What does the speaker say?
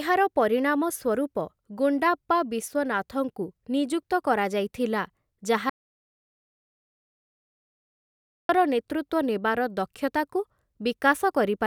ଏହାର ପରିଣାମ ସ୍ୱରୂପ ଗୁଣ୍ଡାପ୍ପା ବିଶ୍ୱନାଥଙ୍କୁ ନିଯୁକ୍ତ କରାଯାଇଥିଲା, ଯାହାଦ୍ୱାରା ନିଜର ନେତୃତ୍ୱ ନେବାର ଦକ୍ଷତାକୁ ବିକାଶ କରିପାରିବେ